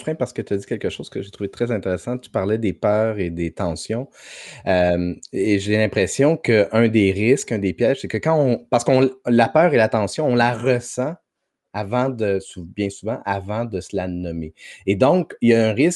frein parce que tu as dit quelque chose que j'ai trouvé très intéressant. Tu parlais des peurs et des tensions. Euh, et j'ai l'impression qu'un des risques, un des pièges, c'est que quand on. Parce qu'on la peur et la tension, on la ressent avant de, bien souvent, avant de se la nommer. Et donc, il y a un risque